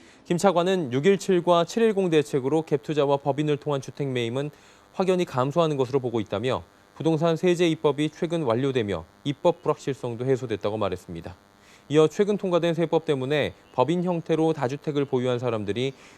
김 차관은 6.17과 7.10 대책으로 갭투자와 법인을 통한 주택 매입은 확연히 감소하는 것으로 보고 있다며 부동산 세제 입법이 최근 완료되며 입법 불확실성도 해소됐다고 말했습니다. 이어 최근 통과된 세법 때문에 법인 형태로 다주택을 보유한 사람들이